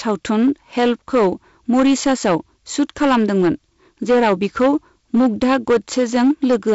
सावथुन 'हेल्प'खौ मरिशासआव शुट खालामदोंमोन, जेराव बिखौ मुग्धा ग'डसेजों लोगोआव